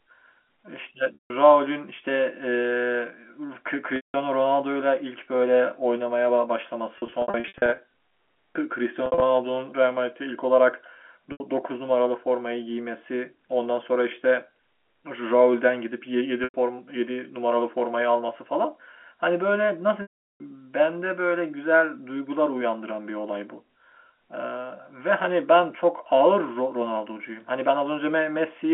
İşte Raul'ün işte e, K- Cristiano Ronaldo'yla ilk böyle oynamaya ba- başlaması. Sonra işte K- Cristiano Ronaldo'nun Real Madrid'de ilk olarak 9 numaralı formayı giymesi. Ondan sonra işte Raul'den gidip 7 form 7 numaralı formayı alması falan. Hani böyle nasıl bende böyle güzel duygular uyandıran bir olay bu. Ee, ve hani ben çok ağır Ro- Ronaldo'cuyum. Hani ben az önce Me- Messi'yi